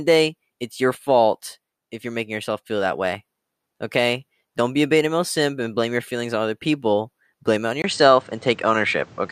of the day, it's your fault if you're making yourself feel that way. Okay? Don't be a beta male simp and blame your feelings on other people blame it on yourself and take ownership,